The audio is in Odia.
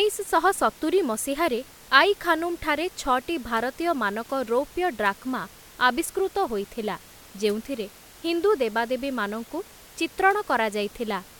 ଉଣେଇଶଶହ ସତୁରୀ ମସିହାରେ ଆଇ-ଖାନୁମ ଠାରେ ଛଅଟି ଭାରତୀୟ ମାନକ ରୌପ୍ୟ ଡ୍‌ରାକ୍‌ମା ଆବିଷ୍କୃତ ହୋଇଥିଲା, ଯେଉଁଥିରେ ହିନ୍ଦୁ ଦେବାଦେବୀମାନଙ୍କୁ ଚିତ୍ରଣ କରାଯାଇଥିଲା ।